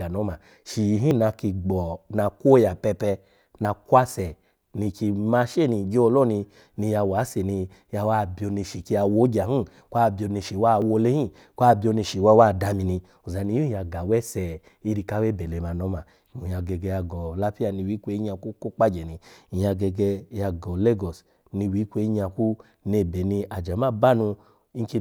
no oma shi iyi hin na ki gbo na kwoya pepe na kwase niki mashe nin gyolo ni ya wase ni ya byo oneshi kiya wo ogya hin kwa byo oneshi wa wo ole hin kwa abyo neshi wa dami ni, ozani yun ya ga awese iri kawebe lemani ni oma. Nmun nyya ga olafiya ni wi kweyi nyakwu ko okpagye ni nya gege ya go olegos ni wi ikweyi, nyakwu ni ebeni ajama banu nkini